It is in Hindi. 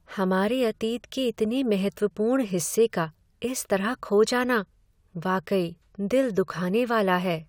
हमारे अतीत के इतने महत्वपूर्ण हिस्से का इस तरह खो जाना, वाकई दिल दुखाने वाला है।